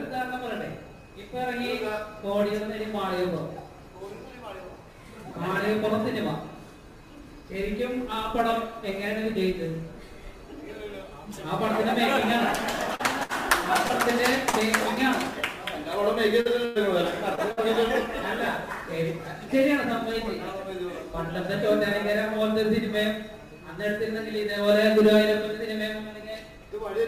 ഇപ്പൊ ഇറങ്ങി കോടിയിരുന്നൊരു മാളികപ്പുറം മാളികപ്പുറം സിനിമ ശരിക്കും ആ പടം എങ്ങനെയാണ് വിജയിച്ചത് ആ പടത്തിന്റെ മേക്കിംഗ് ആണ് ആ പടത്തിന്റെ മേക്കിംഗ് ആണ് ശരിയാണ് സംഭവിച്ചത് പണ്ടത്തെ ചോറ്റാനിക്കര പോലത്തെ സിനിമയും അന്നെടുത്തിരുന്നെങ്കിൽ ഇതേപോലെ ഗുരുവായൂരപ്പന്റെ സിനിമയും